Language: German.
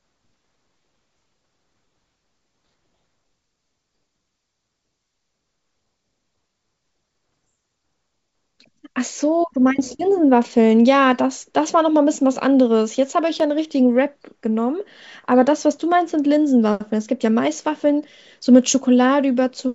Ach so, du meinst Linsenwaffeln. Ja, das, das war noch mal ein bisschen was anderes. Jetzt habe ich ja einen richtigen Wrap genommen, aber das, was du meinst, sind Linsenwaffeln. Es gibt ja Maiswaffeln, so mit Schokolade überzogen,